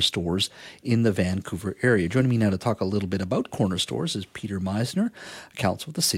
stores in the Vancouver area. Joining me now to talk a little bit about corner stores is Peter Meiszner, Council of the City